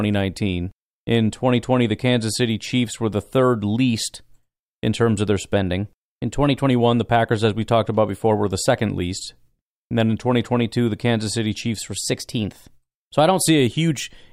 2019. In 2020, the Kansas City Chiefs were the third least in terms of their spending. In 2021, the Packers, as we talked about before, were the second least. And then in 2022, the Kansas City Chiefs were 16th. So I don't see a huge,